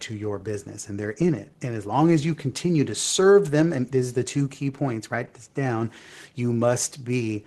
to your business, and they're in it. And as long as you continue to serve them, and this is the two key points, write this down, you must be